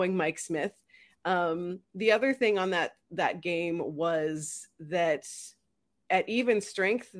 going Mike Smith. Um, the other thing on that that game was that at even strength,